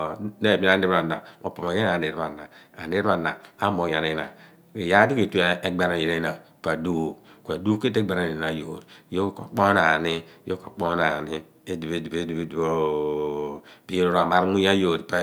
pọh moghian aniir pbo ana aniir pho a na a pho mophian i/na no iyaar di ketue igbarion inyina anuugh. Ku a nuugh ketue egbarion iyaal a yoor, yoor kophoonaan ni idipho idipho oo tụtụ yoor omaar muuny ayoor